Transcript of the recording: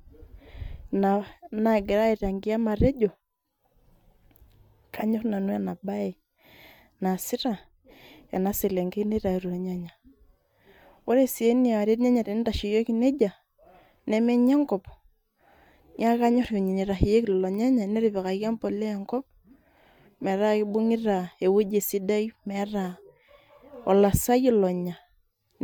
Ina naagira aichangia matejo ,kanyor nanu ena bae ena selenkei nitayuto irnyanya. Ore sii eniare irnyanya tenitasheyieki nejia, nemenya enkop neeku kanyor ina naitasheyieki lilo nyanya netipikaki embolea enkop metaa kibungita eweji sidai, metaa meeta olaasani lonya